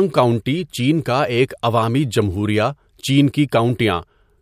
county چین کا ایک عوامی جمہوریہ چین کی کاؤنٹیاں